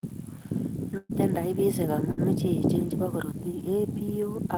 Miten taipisiek ang'wanu cheechen chebo korotik:A,B,O